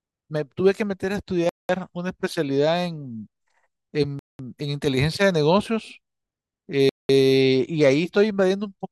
me tuve que meter a estudiar una especialidad en, en- en inteligencia de negocios eh, y ahí estoy invadiendo un poco